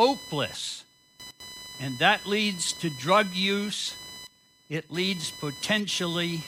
hopeless, and that leads to drug use. It leads potentially